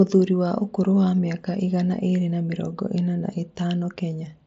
Mũthuri wa ũkũrũ wa mĩaka igana ria mĩrongo ĩna na ithano Kenya